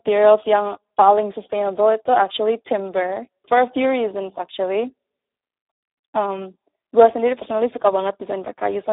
materials yang paling sustainable itu actually timber for a few reasons actually um, gue sendiri personally suka banget desain pakai kayu soalnya